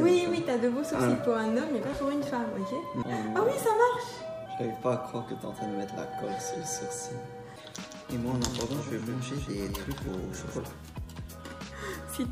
Oui, oui, t'as de beaux sourcils pour un homme, mais pas pour une femme, ok Ah oui, ça marche J'arrive pas à croire que t'es en train de mettre la colle sur le sourcil. Et moi, en attendant, je vais manger des trucs au chocolat. Si